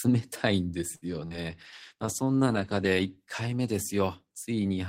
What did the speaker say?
冷たいんですよね。まあ、そんな中で1回目ですよ。ついに